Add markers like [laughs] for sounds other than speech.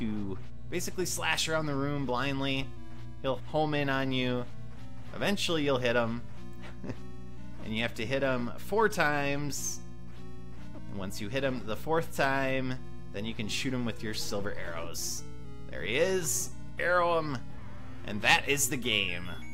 to basically slash around the room blindly. He'll home in on you. Eventually you'll hit him. [laughs] and you have to hit him four times. And once you hit him the fourth time, then you can shoot him with your silver arrows. There he is. Arrow him. And that is the game.